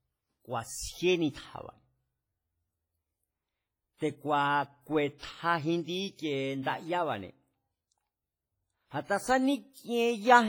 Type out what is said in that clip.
ku̱a̱tsjíé nitjaba̱. Te̱ku̱a̱ ku̱e̱tja kjindi íkie ndáyába̱ne̱, a̱ta sá níkienyajían